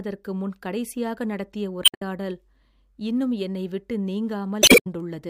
இறப்பதற்கு முன் கடைசியாக நடத்திய உரையாடல் இன்னும் என்னை விட்டு நீங்காமல் ஆட்கொண்டுள்ளது